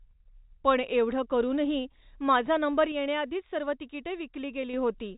पण एवढं करूनही माझा नंबर येण्याआधीच सर्व तिकिटे विकली गेली होती.